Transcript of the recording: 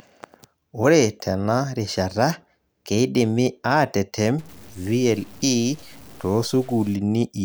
Ore tena rishata, keidimi atetem VLE toosukulini